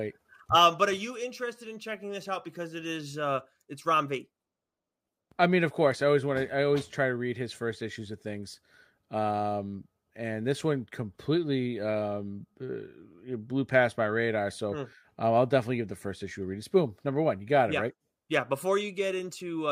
wait. Um, but are you interested in checking this out because it is uh, it's Ram V? I mean, of course, I always want to. I always try to read his first issues of things, um, and this one completely um, uh, blew past my radar. So mm. uh, I'll definitely give the first issue a read. It's boom, number one. You got it yeah. right. Yeah, before you get into uh,